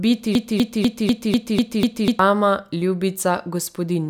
Biti dama, ljubica, gospodinja.